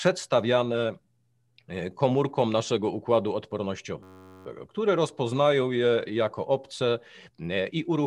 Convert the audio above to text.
przedstawiane E, komórkom naszego układu odpornościowego, które rozpoznają je jako obce e, i